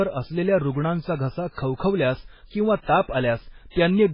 असलेल्या रुग्णांचा घसा खवखवल्यास किंवा ताप आल्यास त्यांनी